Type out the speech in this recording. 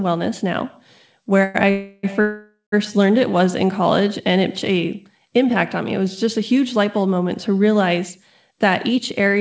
wellness now. Where I first learned it was in college, and it's a impact on me. It was just a huge light bulb moment to realize that each